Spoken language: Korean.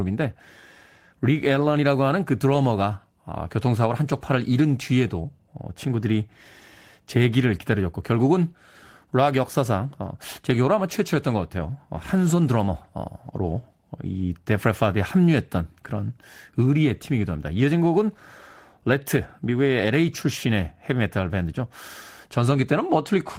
그룹인데 릭 앨런이라고 하는 그 드러머가 아, 교통사고로 한쪽 팔을 잃은 뒤에도 어, 친구들이 재기를 기다려줬고 결국은 락 역사상 어, 재기로 아마 최초였던 것 같아요. 어, 한손 드러머로 이 데프레파드에 합류했던 그런 의리의 팀이기도 합니다. 이어진 곡은 레트 미국의 LA 출신의 헤비메탈 밴드죠. 전성기 때는 머틀리